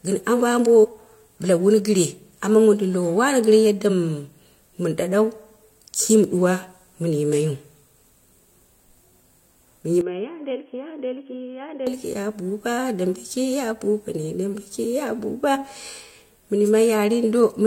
gɨn ambo ambo bɨla wun gɨre amma mondin lowo wani gɨre yadda mɨn ɗaɗau kiim ɗuwa mɨn yimaiu. Mɨn yimai ye delki ya delki ya delki ya buba dembe kii ya pupini dembe kii ya buba mɨn yimai yarindo, mɨn